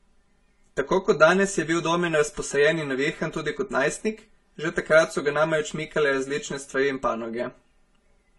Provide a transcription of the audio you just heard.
Tako kot danes je bil Domen razposajen in navihan tudi kot najstnik, že takrat so ga namreč mikale različne stvari in panoge.